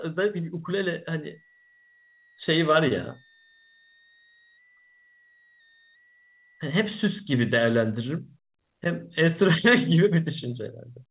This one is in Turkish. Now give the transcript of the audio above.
özellikle bir ukulele hani şeyi var ya. Hani hep süs gibi değerlendiririm. Hem enstrüman gibi bir düşünce. yani.